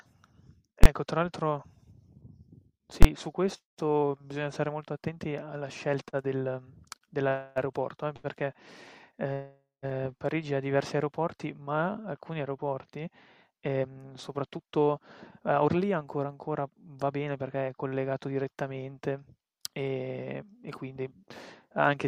Ecco, tra l'altro sì, su questo bisogna stare molto attenti alla scelta del dell'aeroporto, eh, perché, ehm, Parigi ha diversi aeroporti, ma alcuni aeroporti, ehm, soprattutto Ehm, Orly ancora ancora va bene perché è collegato direttamente, ehm, e quindi anche